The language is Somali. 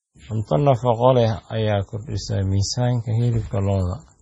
Cunto nafaqo leh ayaa kordhisa miisaanka hilibka lo'da.